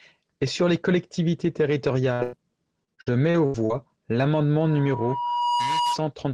Et sur les collectivités territoriales ? Je mets aux voix l’amendement numéro mille cent